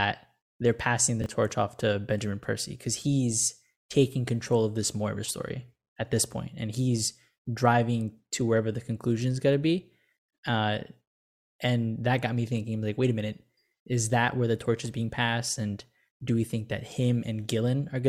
they're passing the torch off to Benjamin Percy because he's taking control of this more of a story at this point, and he's driving to wherever the conclusion is going to be. Uh, and that got me thinking, like, wait a minute, is that where the torch is being passed? And do we think that him and Gillen are going